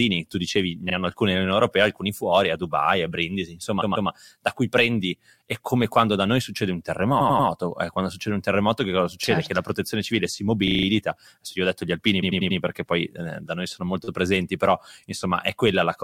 tu dicevi ne hanno alcuni in Europa, alcuni fuori, a Dubai, a Brindisi, insomma, da cui prendi, è come quando da noi succede un terremoto, eh, quando succede un terremoto che cosa succede? Certo. Che la protezione civile si mobilita, io ho detto gli alpini perché poi eh, da noi sono molto presenti, però insomma è quella la